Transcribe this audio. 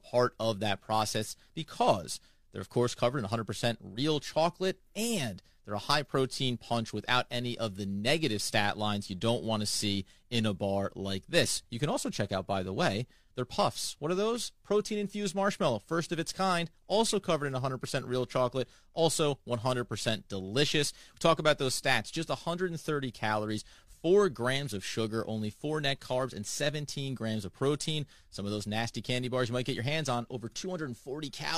part of that process because – they're, of course, covered in 100% real chocolate, and they're a high protein punch without any of the negative stat lines you don't want to see in a bar like this. You can also check out, by the way, their puffs. What are those? Protein infused marshmallow, first of its kind, also covered in 100% real chocolate, also 100% delicious. We talk about those stats just 130 calories, 4 grams of sugar, only 4 net carbs, and 17 grams of protein. Some of those nasty candy bars you might get your hands on, over 240 calories